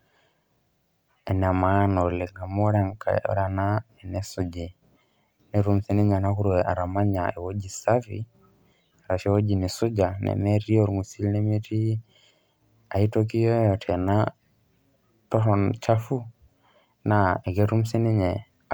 kurwe naa]enemaana oleng amu ore enisuji netum sininye enakurwe atamanya ewueji safi ashu ewueji nisuja arashu nemetii orng'usil aitoki yoyote chafua naa eketum sininye afya sidai